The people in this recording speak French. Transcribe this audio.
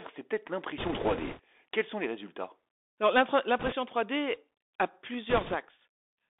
c'est peut-être l'impression 3D. Quels sont les résultats Alors, l'impression 3D a plusieurs axes.